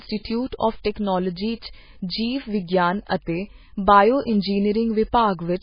institute of technology ਚ ਜੀਵ ਵਿਗਿਆਨ ਅਤੇ ਬਾਇਓ ਇੰਜੀਨੀਅਰਿੰਗ ਵਿਭਾਗ ਵਿੱਚ